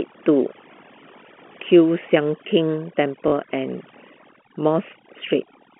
Gate two Kiew Sian King Temple and Mos Street